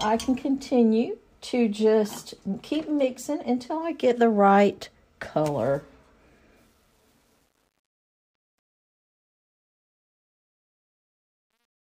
I can continue to just keep mixing until I get the right color. There we